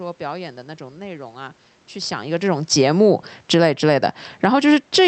说表演的那种内容啊，去想一个这种节目之类之类的。然后就是这